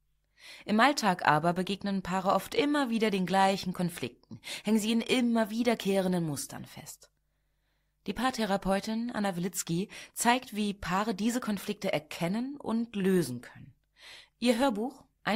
Im Alltag aber begegnen Paare oft immer wieder den gleichen Konflikten, hängen sie in immer wiederkehrenden Mustern fest. Die Paartherapeutin Anna Wilitzki zeigt, wie Paare diese Konflikte erkennen und lösen können. Ihr Hörbuch